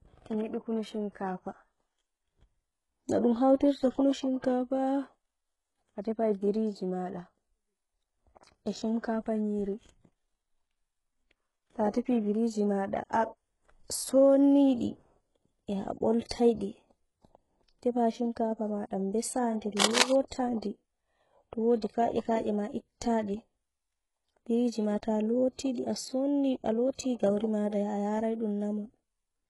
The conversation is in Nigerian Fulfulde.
Miyidu kunu shinkafa, nodun hautiri kunu shinkafa a tefai biriji maɗa, e shinkafa nyiri ta tefi biriji maɗa ap somnidi, yo a boltai ɗi tefa shinkafa mada nbesa di lootdadi, towodi kanye kanye ma ittade, biriji ma ta lotidi a somni a loti gauri yo a yarai ɗum namol.